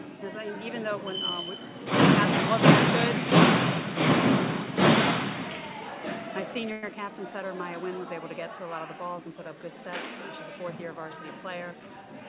Because even though when uh, wasn't good, my senior captain setter Maya Wynn was able to get to a lot of the balls and put up good sets. She's a fourth year varsity player. Uh,